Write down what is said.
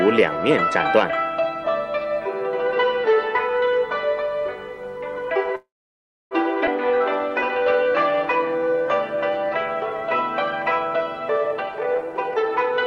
两面斩断，